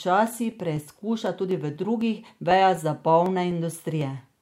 počasi preizkuša tudi v drugih vejah zabavne industrije.